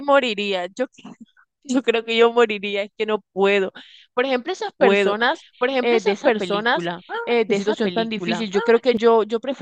moriría. Yo, cre- yo creo que yo moriría, es que no puedo. Por ejemplo, esas personas eh, de esa película, ¡ah! qué situación tan difícil. Yo creo que yo, yo